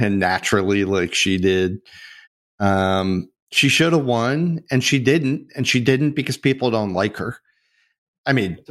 of naturally like she did. Um, she should have won and she didn't, and she didn't because people don't like her. I mean, it's